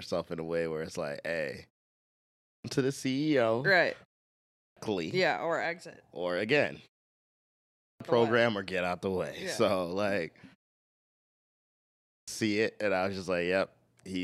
herself in a way where it's like, hey, to the CEO, right, correctly, yeah, or exit, or again, with the, program or get out the way. Yeah. So like, see it, and I was just like, yep, he